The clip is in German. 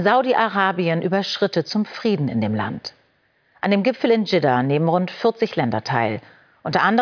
Saudi-Arabien über Schritte zum Frieden in dem Land. An dem Gipfel in Jeddah nehmen rund 40 Länder teil, unter anderem